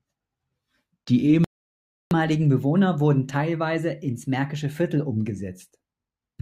Die ehemaligen Bewohner wurden teilweise ins Märkische Viertel umgesetzt.